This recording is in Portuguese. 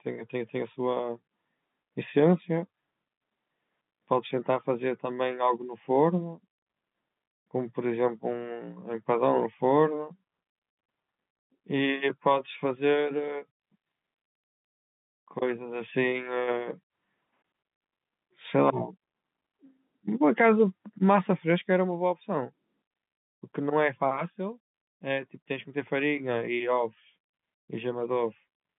tem, tem, tem a sua essência. Podes tentar fazer também algo no forno, como por exemplo um empadão no forno, e podes fazer eh, coisas assim, eh, sei lá. Por acaso, massa fresca era uma boa opção. O que não é fácil é tipo, tens que meter farinha e ovos e gema de ovo